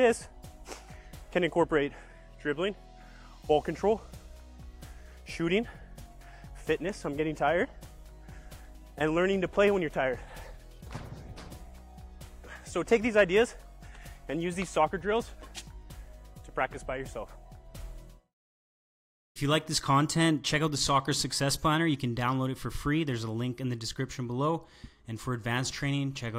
this can incorporate dribbling, ball control, shooting, fitness, I'm getting tired, and learning to play when you're tired. So take these ideas and use these soccer drills to practice by yourself. If you like this content, check out the Soccer Success Planner. You can download it for free. There's a link in the description below. And for advanced training, check